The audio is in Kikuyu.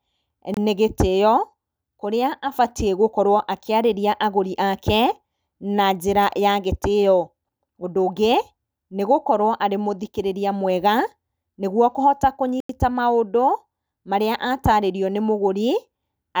nĩ gĩtĩo, kũrĩa abatiĩ gũkorwo akĩarĩria agũri ake, na njĩra ya gĩtĩo, ũndũ ũngĩ, nĩ gũkorwo arĩ mũthikĩrĩria mwega, nĩguo kũhota kũnyita maũndũ, marĩa atarĩrio nĩ mũgũri,